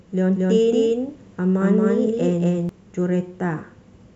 Leontine Amalie and Joretta